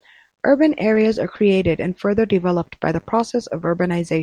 Urban areas are created and further developed by the process of urbanization.